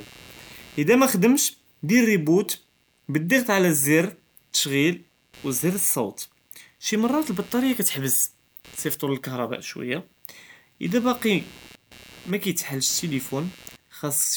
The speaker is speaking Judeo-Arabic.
אִדָא מַחַדֶםש דיר רִיבּוּט בּדַּקַּט עלא זַר תַּשְעִיל וְזַר צוּת שִי מֻרַאת, בַּטַּארִיָה כַּתַחְבּס זֵיפְטוּ לַכְּהַרְבָּאִי שוִיָה אִדָא בַּאקִי מַכּיִתְחַלַש חַסְכּ